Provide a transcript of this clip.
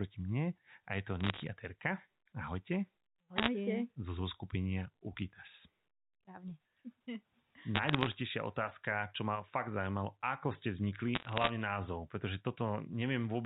oproti mne, a je to Niky a Terka. Ahojte. Ahojte. Zo zoskupenia Ukitas. Právne. Najdôležitejšia otázka, čo ma fakt zaujímalo, ako ste vznikli, hlavne názov, pretože toto neviem vôbec,